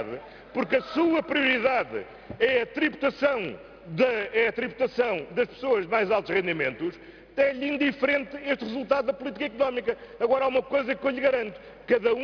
porque a sua prioridade é a tributação da, é a tributação das pessoas de mais altos rendimentos, é-lhe indiferente este resultado da política económica. Agora, há uma coisa que eu lhe garanto: cada